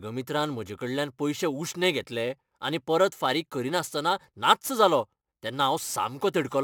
वर्गमित्रान म्हजेकडल्यान पयशे उश्णे घेतले आनी परत फारीक करीनासतना नाच्च जालो तेन्ना हांव सामको तिडकलों.